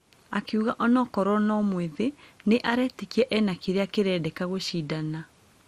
Akĩuga ũnokorwo nũ mwĩthĩ nĩ aretekia ĩna kĩrĩa kĩrendeka gũshidana.